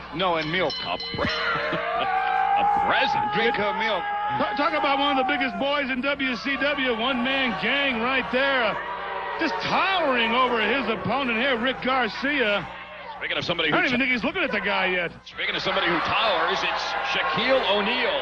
No, in milk. A, pre- a present? Drink her milk. Talk about one of the biggest boys in WCW, one man gang right there. Just towering over his opponent here, Rick Garcia. Speaking of somebody who I don't even think he's looking at the guy yet. Speaking of somebody who towers, it's Shaquille O'Neal.